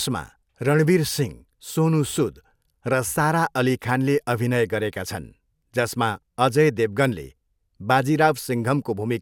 यसमा रणवीर सिंह, सोनू सुद र सारा अली खानले अभिनय गरेका छन्, जसमा अजय देवगनले बाजीराव सिङ्घमको